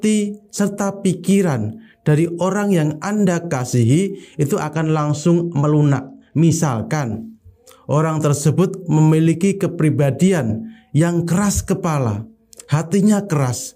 hati serta pikiran dari orang yang Anda kasihi itu akan langsung melunak. Misalkan orang tersebut memiliki kepribadian yang keras kepala, hatinya keras,